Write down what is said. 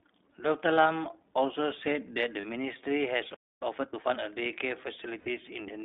Doctor Lam also said that the ministry has offered to fund a daycare facilities in the